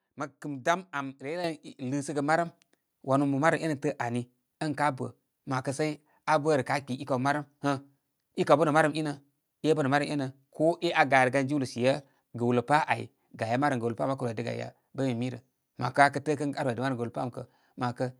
məkɨm dam am re ye ren lɨsəgə marəm. wanu marəm ēnə təə' ani ən kā bə, mə 'wakə sai aa bə'rə kə' aa kpi i kaw marəm, ghə' i kaw bə' nə marəm i nə. ɛ' bə' nə' marəm e' nə. ko e' aa garəgan jiwlə siye gəwlə pa' ai, gaye marəm gəwlə pa a'm aa kə' rwidəgə ai ya? Bə mi mi rə. Mə wakə ā kə tə'ə' kə ən a' rwidə marəm gəwlə pa' am kə ma 'wakə,